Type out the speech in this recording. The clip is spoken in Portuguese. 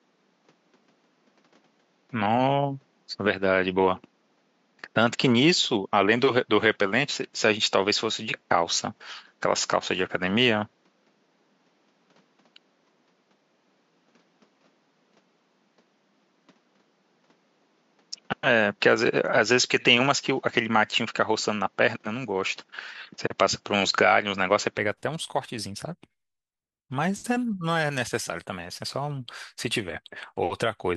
Nossa, verdade, boa. Tanto que nisso, além do, re- do repelente, se se a gente talvez fosse de calça, aquelas calças de academia, é, porque às, ve- às vezes porque tem umas que o- aquele matinho fica roçando na perna, eu não gosto. Você passa por uns galhos, uns negócios, você pega até uns cortezinhos, sabe? Mas é- não é necessário também, assim, é só um, se tiver. Outra coisa,